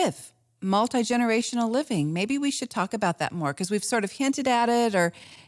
live multi generational living. Maybe we should talk about that more because we've sort of hinted at it or